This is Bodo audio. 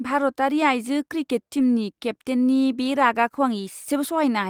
भारतारि आइजो क्रिकेट टीमनि केप्तेननि बे रागाखौ आं इसेबो सहायनो